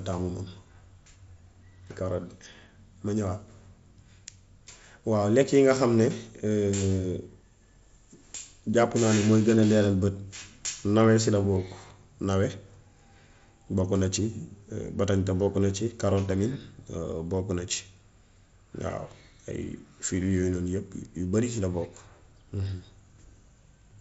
a taamu man karoot ma ñëwaat. Waaw lekk yi nga xam ne jàpp naa ne mooy gën a leeral bët nawe si la bokk, nawe bokk na ci, batanta bokk na ci, karoot tamit bokk na ci waaw ay firwi yooy noonu yépp. Yu bëri ci la bokk.